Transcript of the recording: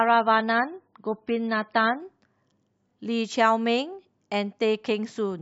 Saravanan Gopinathan Lee Chiaw Meng and Tay Kheng Soon